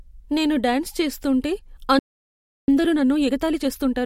నేను డ్యాన్స్ చేస్తుంటే అందరూ నన్ను ఎగతాళి చేస్తుంటారు.